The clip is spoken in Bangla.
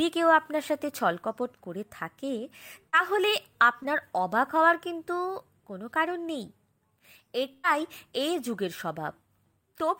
কেউ আপনার সাথে ছলকপট করে থাকে তাহলে আপনার অবাক হওয়ার কিন্তু কোনো কারণ নেই এটাই এই যুগের স্বভাব